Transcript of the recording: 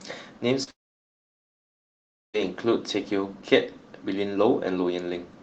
names year include Tay Teow Kiat Willin Low and Low Yen Ling